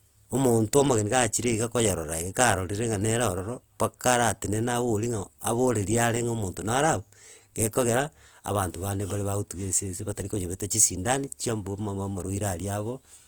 Omonto omogeni ga achire iga koyerora iga, karorire ng'a nero ororo, mpaka aratenena abori ng'a, aboreri are ng'a omonto naro abwo, gekogera, abanto bande mbare bagotuga esese batari koyebeta chisindani chiamboma ama amarwaire aria abo,